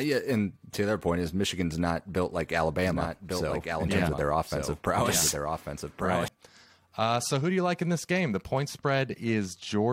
and to their point is Michigan's not built like Alabama, so in terms yeah. of their offensive prowess, right? Uh, so who do you like in this game? The point spread is